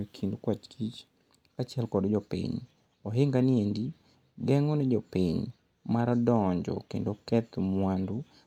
kind okwach kich ka achiel kod jopiny. Ohinga ni endi, geng'o ne jopiny mar donjo kendo keth mwandu